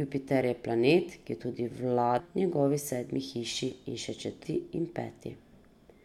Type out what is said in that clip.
Jupiter je planet, ki tudi vlada njegovi sedmi hiši in še četrti in peti ...